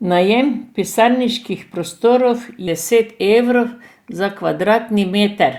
Najem pisarniških prostorov deset evrov za kvadratni meter.